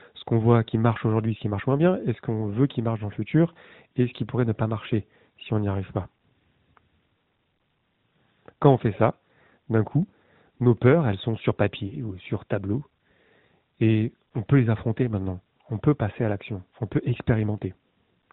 ce qu'on voit qui marche aujourd'hui, ce qui marche moins bien, et ce qu'on veut qui marche dans le futur, et ce qui pourrait ne pas marcher si on n'y arrive pas. Quand on fait ça, d'un coup, nos peurs, elles sont sur papier ou sur tableau, et on peut les affronter maintenant, on peut passer à l'action, on peut expérimenter.